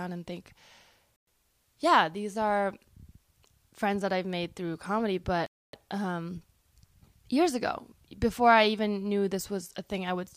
around and think, yeah, these are friends that I've made through comedy, but um, years ago, before I even knew this was a thing I would